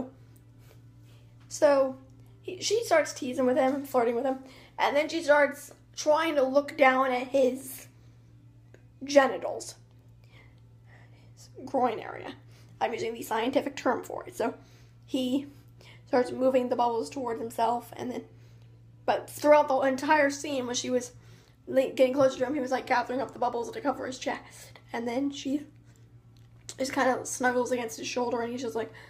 so he, she starts teasing with him, flirting with him, and then she starts trying to look down at his genitals, his groin area. I'm using the scientific term for it. So he starts moving the bubbles toward himself, and then, but throughout the entire scene, when she was getting closer to him, he was like gathering up the bubbles to cover his chest, and then she just kind of snuggles against his shoulder, and he's just like,